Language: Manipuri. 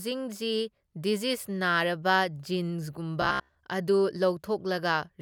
ꯀꯣꯖꯤꯡ ꯖꯤ ꯗꯤꯖꯤꯖ ꯅꯥꯔꯕ ꯖꯤꯟꯁꯀꯨꯝꯕ ꯑꯗꯨ ꯂꯧꯊꯣꯛꯂꯒ